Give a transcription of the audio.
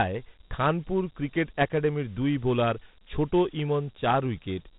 Khanpur cricket একাডেমীর দুই bowler ছোট ইমন চার উইকেট